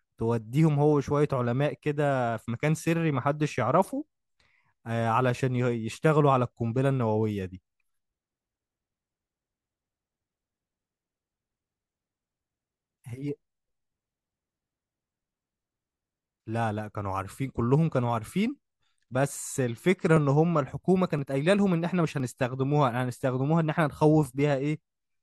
توديهم هو شوية علماء كده في مكان سري محدش يعرفه آه، علشان ي- يشتغلوا على القنبلة النووية دي هي لا لا كانوا عارفين كلهم كانوا عارفين بس الفكرة ان هم الحكومة كانت قايلة لهم ان احنا مش هنستخدموها هنستخدموها ان احنا نخوف بيها ايه